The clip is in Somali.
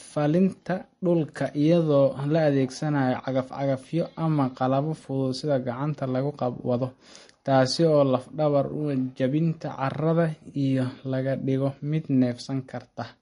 falkinta dhulka iyadoo la adeegsanayo cagaf-cagafyo ama qalabyo fudud oo gacanta lagu wado, taas oo lafdhabar u ah jabinta carrada iyo in laga dhigo mid neefsan karta.